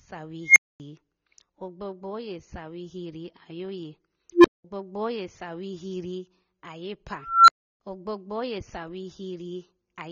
sa wihiri, ogbogbo oye sa wihiri ayoye, ogbogbo oye sa wihiri ayepa, ogbogbo oye sa wihiri